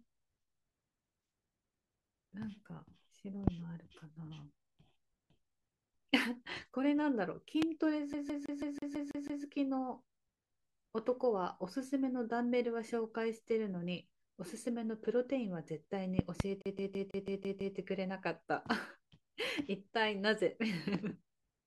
なんか白いのあるかな。これなんだろう、筋トレ好きの男はおすすめのダンベルは紹介してるのに、おすすめのプロテインは絶対に教えてくれなかった。一体なぜ